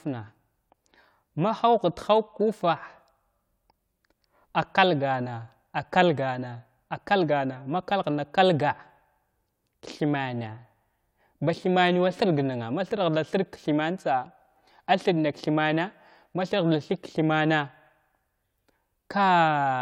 kufna ma haw hət havg kufna a kalgana akalgana akalgana makalghana kalga thmana’a ba thman wa thəg nənay ma thəgnay thəg kthmantsa a thəgna ka thmana ma thəgna thəg ka thmana ka’a